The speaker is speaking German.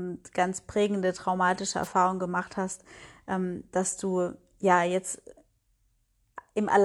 ganz prägende traumatische Erfahrungen gemacht hast, ähm, dass du ja jetzt im